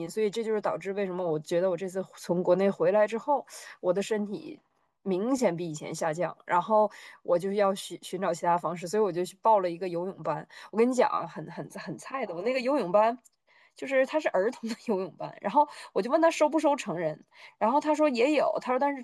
因，所以这就是导致为什么我觉得我这次从国内回来之后，我的身体明显比以前下降，然后我就要寻寻找其他方式，所以我就去报了一个游泳班。我跟你讲啊，很很很菜的，我那个游泳班。就是他是儿童的 游泳班，然后我就问他收不收成人，然后他说也有，他说但是